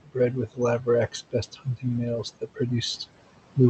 bred with Laverack's best hunting males that produced